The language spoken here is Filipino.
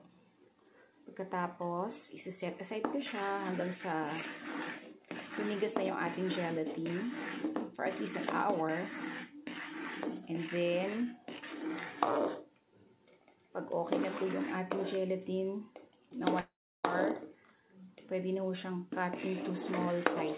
Pagkatapos, isa-set aside ko siya hanggang sa tunigas na yung ating gelatin for at least an hour. And then, okay na po yung ating gelatin na 1 hour. Pwede na po siyang cut into small